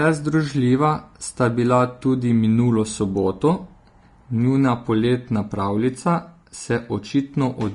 Nerazdružljiva sta bila tudi minulo soboto, njuna poletna pravljica se očitno